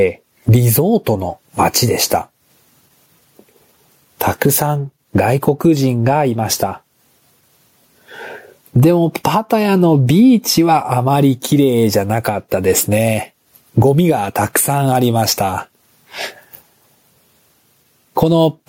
て、リゾートの街でした。たくさん外国人がいました。でもパタヤのビーチはあまり綺麗じゃなかったですね。ゴミがたくさんありました。この